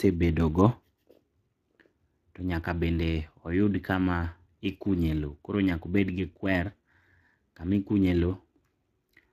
kosebedogo tonyaka bende oyud kama ikunye lo koro nyaka obedgi kwer kama ikunye lo